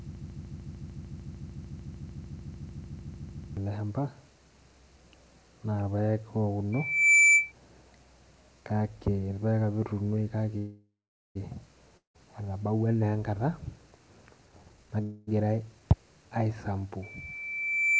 ele shamba naa irpek apa etuunoki kake etabaua naa enkata nagiraai aisambu irpaek